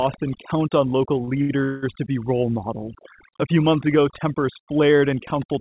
Boston count on local leaders to be role models. A few months ago, tempers flared in council